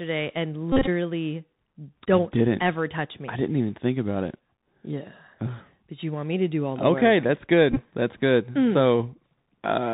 yesterday and literally don't ever touch me. I didn't even think about it. Yeah. Ugh. But you want me to do all the Okay, work. that's good. That's good. Mm. So uh,